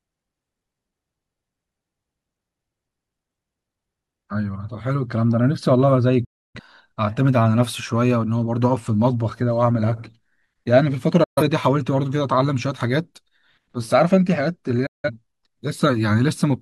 ايوه طب حلو الكلام ده انا نفسي والله أبقى زي اعتمد على نفسي شويه وان هو برضه اقف في المطبخ كده واعمل اكل يعني في الفتره دي حاولت برضه كده اتعلم شويه حاجات بس عارفه انت حاجات اللي لسه يعني لسه